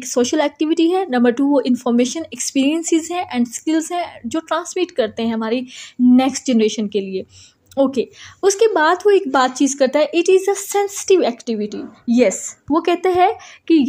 Social activity है number two वो information experiences हैं एंड स्किल्स हैं जो ट्रांसमिट करते हैं हमारी नेक्स्ट जनरेशन के लिए ओके okay. उसके बाद वो एक बात चीज़ करता है it is a sensitive activity yes वो कहते हैं कि